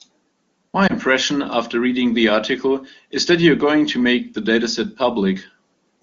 My impression after reading the article is that you are going to make the dataset public.